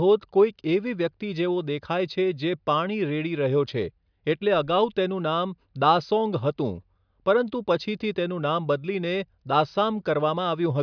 ધોધ કોઈક એવી વ્યક્તિ જેવો દેખાય છે જે પાણી રેડી રહ્યો છે એટલે અગાઉ તેનું નામ 'દાઃસોન્ગ' હતું પરંતુ પછીથી તેનું નામ બદલીને 'દાસ્સામ' કરવામાં આવ્યું